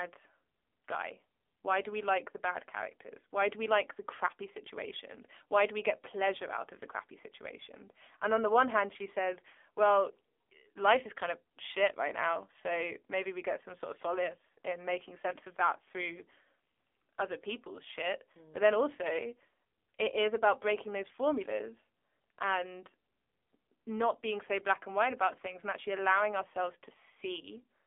guy why do we like the bad characters? Why do we like the crappy situations? Why do we get pleasure out of the crappy situations? And on the one hand, she says, well, life is kind of shit right now. So maybe we get some sort of solace in making sense of that through other people's shit. Mm. But then also, it is about breaking those formulas and not being so black and white about things and actually allowing ourselves to see